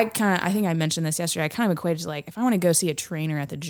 kind of I think I mentioned this yesterday. I kind of equated to like if I want to go see a trainer at the